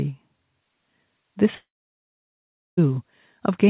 This too, of